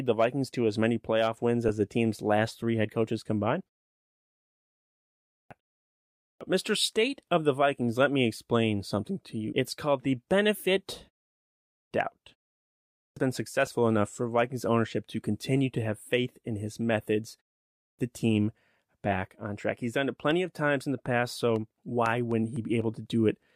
the Vikings to as many playoff wins as the team's last three head coaches combined. that. Mr. State of the Vikings, let me explain something to you. It's called the benefit doubt. been successful enough for Vikings ownership to continue to have faith in his methods the team back on track. He's done it plenty of times in the past, so why wouldn't he be able to do it